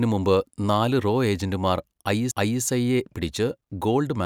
നാല് റോ ഏജന്റുമാർ ഐഎസ്ഐയെ പിടിച്ച് ഗോൾഡ്മാനെ